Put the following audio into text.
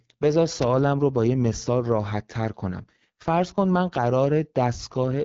بذار سوالم رو با یه مثال راحت تر کنم فرض کن من قرار دستگاه